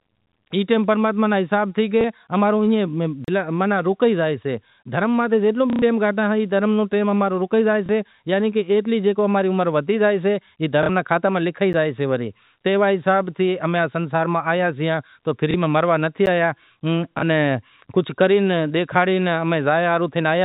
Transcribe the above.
پکو کری وڑے لانڑ رو داگ ہنڑو، داگ ہنڑے وڑے بھینڈیوں وڈھی راکھسو پسے انے تیار کرے پسے وڑے روٹلاں رو پروگرام کریوں، روٹلاں رو پروگرام ای سئہ کہ پہری پانڑی، میٹھ لونڑ ترن چیزیں ملایوں، ترن چیزیں ملائے پسے کلاڑی راکھے پسے روٹلا گھڑوا شی ٹھیک اے ناں، روٹلا گھڑاوے پسے وڑی ای امیں کھاتا۔ ای گرمیاں رو شے، سیاراں روں سے مٹر، مٹر ای سئے کہ مٹر پھولے شاگ وگیرا کروں جیکو ای شئے، انیں بیزو سئے سیمپلی، سیمپلی مطلب والور، ای بھی سیاراں رو ایٹم سی ایئے ناں جیووں بھینڈیوں رو شاگ کرے ایوا نمونے تے ایئاں رو شاگ کریوں زائیشے، ٹھیک اے، ایئں ناں علاوا بیزی وات ای